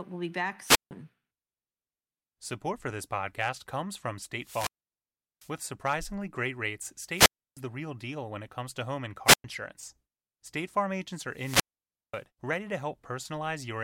we'll be back soon. Support for this podcast comes from State With surprisingly great rates, State is the real deal when it comes to home and car insurance. State Farm agents are ready to help personalize your